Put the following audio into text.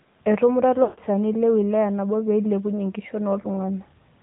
Etumuta loopisani le wilaya nabo pee eilepunye enkishon oo ltung'ana